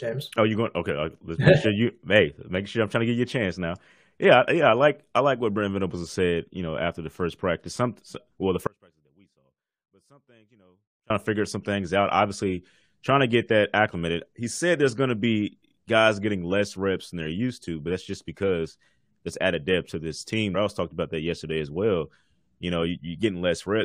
James. Oh, you going? Okay, uh, let's make sure you. hey, make sure I'm trying to give you a chance now. Yeah, yeah, I like I like what Brent Venables said. You know, after the first practice, some well, the first trying to figure some things out. Obviously, trying to get that acclimated. He said there's going to be guys getting less reps than they're used to, but that's just because it's added depth to this team Rouse talked about that yesterday as well. You know, you, are getting less reps,